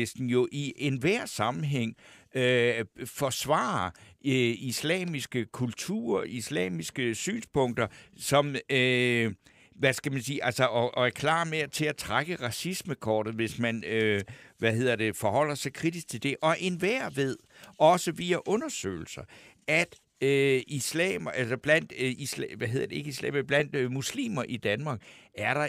jo i enhver sammenhæng øh, forsvarer øh, islamiske kulturer, islamiske synspunkter, som... Øh, hvad skal man sige, altså, og, og er klar med til at trække racismekortet, hvis man, øh, hvad hedder det, forholder sig kritisk til det. Og enhver ved, også via undersøgelser, at øh, islam, altså blandt, øh, isla, hvad hedder det, ikke islam, blandt øh, muslimer i Danmark, er der